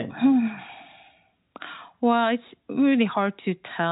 I, Well, it's really hard to tell,